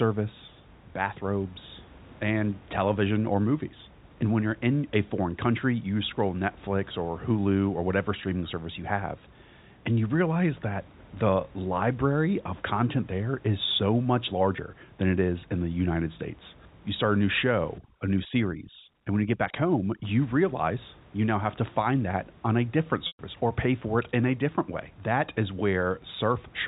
service, bathrobes and television or movies. And when you're in a foreign country, you scroll Netflix or Hulu or whatever streaming service you have, and you realize that the library of content there is so much larger than it is in the United States. You start a new show, a new series, and when you get back home, you realize you now have to find that on a different service or pay for it in a different way. That is where Surfshark